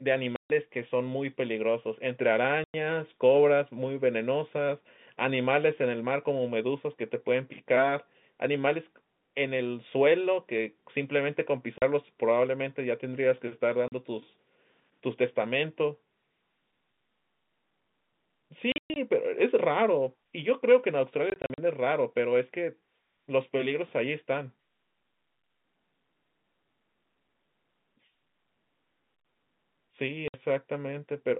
de animales que son muy peligrosos, entre arañas, cobras muy venenosas, animales en el mar como medusas que te pueden picar, animales en el suelo que simplemente con pisarlos probablemente ya tendrías que estar dando tus, tus testamentos. Sí, pero es raro. Y yo creo que en Australia también es raro, pero es que los peligros ahí están. S- Sí, exactamente, pero